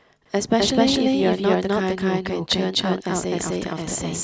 especially if you're not the kind who can churn out essay after essay